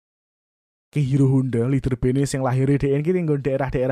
karo si Takehiro Honda leader band sing lahir di ini tinggal daerah-daerah